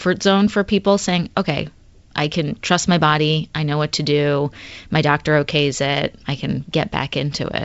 zone for people saying, okay, I can trust my body. I know what to do. My doctor okays it. I can get back into it.